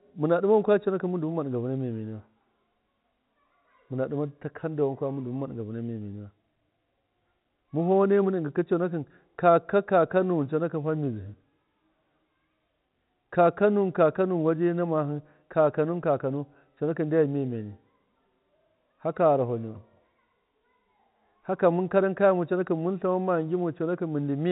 mɨna ɗɨma wankwa conakɨn mɨndu mɨn ma ɗɨnga vɨna meme iyuwa mɨna takanda wankwa mɨn du mɨmma ɗɨnga vɨna meme niyuwa mɨn fa wane mɨne ɗɨnga conakin kaka kaka wje na mahɨ kakanu kakanu conakɨn ndyam memeni haka gharaho niwan haka mɨn karankaya ghamuwin mɨn tlawan ma ngimu conakin mɨn ndi